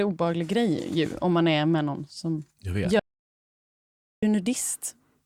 obehaglig grej ju, om man är med någon som gör du nudist?